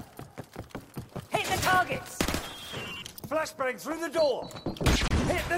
Hit the targets! Flashbang through the door! Hit the